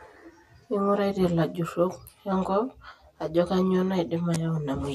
inguaritie ilajurok enkop ajo kainyioo naidim ayau ena